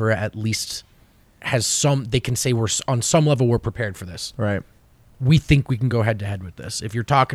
at least has some. They can say we're on some level we're prepared for this. Right. We think we can go head to head with this. If you're talking